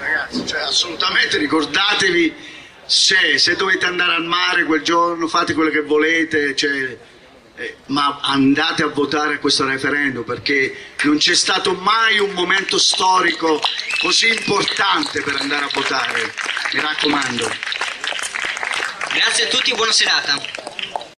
ragazzi. Cioè, assolutamente ricordatevi se, se, dovete andare al mare quel giorno, fate quello che volete, cioè, eh, ma andate a votare a questo referendum perché non c'è stato mai un momento storico così importante per andare a votare. Mi raccomando. Grazie a tutti, buona serata.